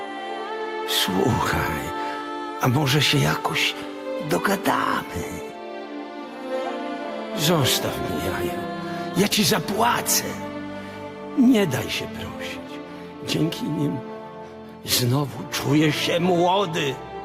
Słuchaj, a może się jakoś dogadamy? Zostaw mnie, Jaju. Ja ci zapłacę. Nie daj się prosić. Dzięki nim znowu czuję się młody.